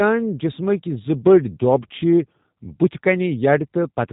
اِنسٲنی جِسمٕكۍ زٕ بٔڈۍ دۄب چھِ بُتھِ كِنہِ یَڈ تہٕ پتہِ